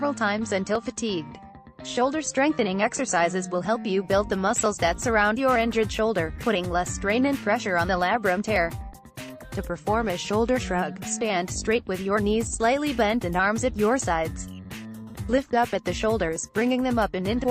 times until fatigued. Shoulder strengthening exercises will help you build the muscles that surround your injured shoulder, putting less strain and pressure on the labrum tear. To perform a shoulder shrug, stand straight with your knees slightly bent and arms at your sides. Lift up at the shoulders, bringing them up and in